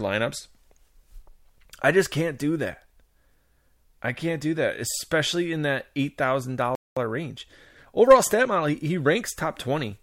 lineups. I just can't do that. I can't do that, especially in that eight thousand dollar range. Overall stat model, he, he ranks top twenty,